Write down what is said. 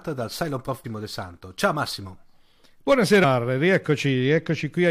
dal Silent Prof Massimo De Santo. Ciao Massimo. Buonasera Omar, rieccoci, rieccoci qui